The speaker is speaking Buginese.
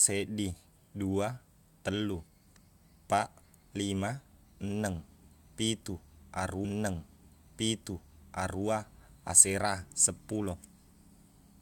seddi dua tellu eppaq lima enneng pitu aruwa asera seppulo